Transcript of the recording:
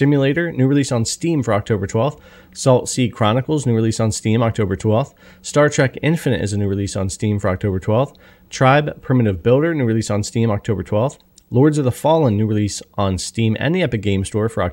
simulator, new release on Steam for October 12th. Saltsea Chronicles, new release on Steam October 12th. Star Trek Infinite is a new release on Steam for October 12th. Tribe Primitive Builder, new release on Steam October 12th. Lords of the Fallen, new release on Steam and the Epic Game Store for